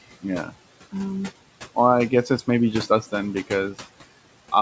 Yeah. Um, well, I guess it's maybe just us then because